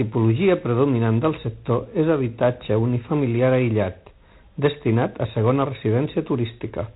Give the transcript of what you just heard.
tipologia predominant del sector és habitatge unifamiliar aïllat, destinat a segona residència turística.